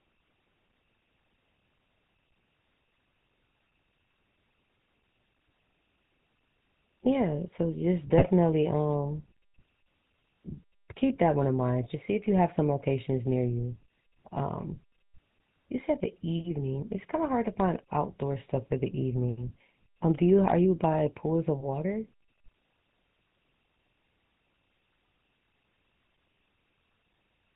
Yeah, so just definitely um keep that one in mind. Just see if you have some locations near you. Um You said the evening. It's kind of hard to find outdoor stuff for the evening. Um, do you are you by pools of water?